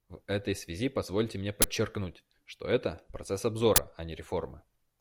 В этой связи позвольте мне подчеркнуть, что это — процесс обзора, а не реформы.